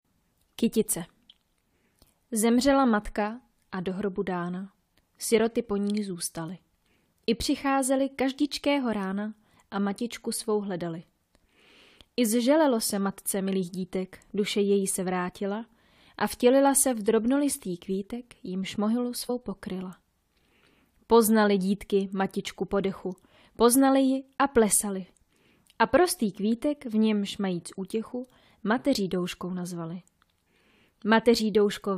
Kytice. Zemřela matka a do hrobu dána. Siroty po ní zůstaly. I přicházeli každičkého rána a matičku svou hledali. I zželelo se matce milých dítek, duše její se vrátila a vtělila se v drobnolistý kvítek, jímž mohylu svou pokryla. Poznali dítky matičku podechu, poznali ji a plesali. A prostý kvítek, v němž majíc útěchu, mateří douškou nazvali. Mateří douško